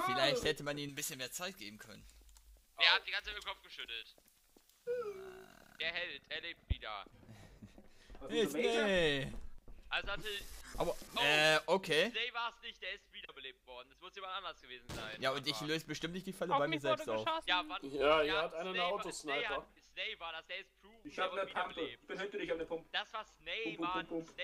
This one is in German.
Vielleicht hätte man ihnen ein bisschen mehr Zeit geben können. Der oh. hat die ganze Zeit den Kopf geschüttelt. Der hält, er lebt wieder. Ist nee. Also hatte. Aber. Oh, äh, okay. Nee, war es nicht, der ist wiederbelebt worden. Das muss jemand anders gewesen sein. Ja, und ich löse bestimmt nicht die Falle Auf bei mir selbst auf. Ja, wann, ja, ja, ihr hat einen Autosniper. Snay war das, der ist Proof. Ich hab eine Pumpe. Ich bin dich an der Pumpe. Das war Snay, Mann. Snay